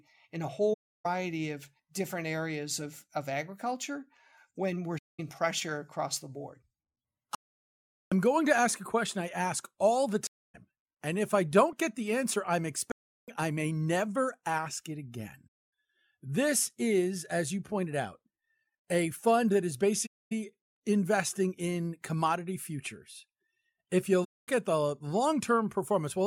in a whole variety of different areas of, of agriculture when we're pressure across the board. am going to ask a question I ask all the time. And if I don't get the answer I'm expecting, I may never ask it again. This is, as you pointed out, a fund that is basically investing in commodity futures. If you at the long term performance, well,